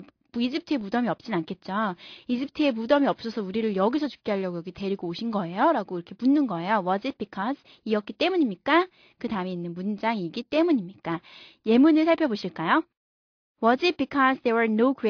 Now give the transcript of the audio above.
뭐 이집트의 무덤이 없진 않겠죠. 이집트의 무덤이 없어서 우리를 여기서 죽게 하려고 여기 데리고 오신 거예요? 라고 이렇게 묻는 거예요. Was it because? 이었기 때문입니까? 그 다음에 있는 문장이기 때문입니까? 예문을 살펴보실까요? Was it because there were no